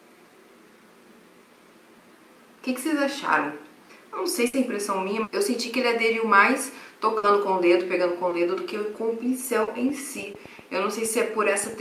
que, que vocês acharam? Eu não sei se é impressão minha, eu senti que ele aderiu mais tocando com o dedo, pegando com o dedo, do que com o pincel em si. Eu não sei se é por essa